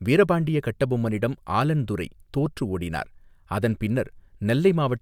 வீரபாண்டிய கட்ட பொம்மனிடம் ஆலன் துரை தோற்று ஓடினார் அதன் பின்னர் நெல்லை மாவட்டக்